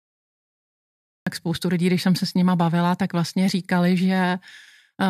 tak spoustu lidí, když jsem se s nima bavila, tak vlastně říkali, že